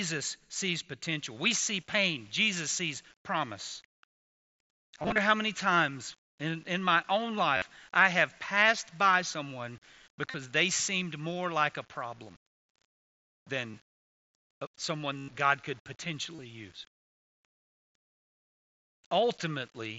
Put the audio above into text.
Jesus sees potential. We see pain, Jesus sees promise. I wonder how many times in, in my own life I have passed by someone because they seemed more like a problem than uh, someone that God could potentially use. Ultimately,